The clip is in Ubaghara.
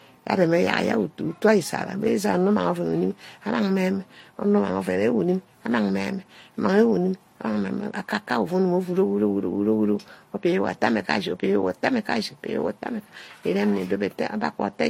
aremi ayerk ayerk utu esara. mesan onor umang oven unime amang mme-mme. onor umang oven unime amang mme-mme akaka yo uku'ube rogi rogí rogí rogí rogí ubi uwo atte awo kachi. ubí wo atte awo akachi. ubi wo atte awo akachi. uvu rem beh abe abob wo ítack